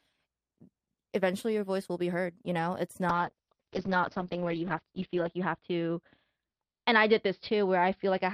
eventually your voice will be heard, you know? It's not it's not something where you have you feel like you have to and I did this too where I feel like I